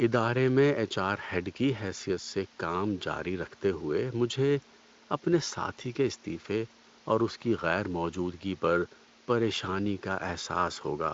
ادارے میں H R head کی حیثیت سے کام جاری رکھتے ہوئے مجھے ‏اپنے ساتھی کے استعفے اور اس کی غیر موجودگی پر پریشانی کا احساس ہوگا‏۔